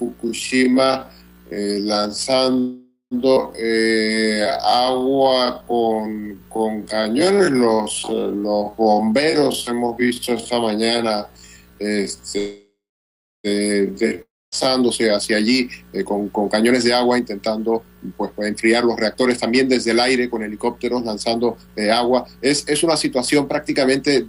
Fukushima, eh, lanzando eh, agua con, con cañones. Los, los, bomberos hemos visto esta mañana este, desplazándose hacia allí con, con, cañones de agua, intentando pues, enfriar los reactores también desde el aire con helicópteros lanzando eh, agua. Es, es, una situación prácticamente